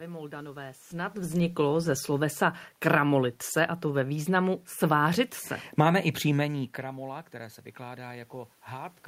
Moldanové snad vzniklo ze slovesa kramolit se a to ve významu svářit se. Máme i příjmení kramola, které se vykládá jako hádka